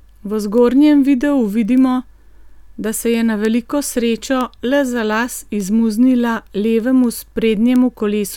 V zgornjem videu vidimo, da se je na veliko srečo le za las izmuznila levemu sprednjemu kolesu